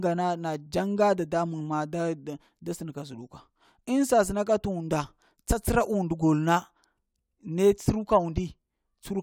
na dzaŋga dadamuŋ ma da da səna ka t'zəɗuka ŋ sasəna ka t'unda, tsatsəra und gol na ne tsuruka undi, tsuruka